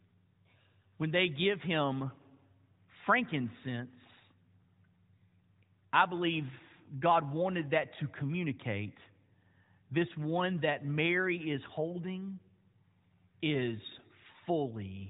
when they give him frankincense, I believe God wanted that to communicate this one that Mary is holding is fully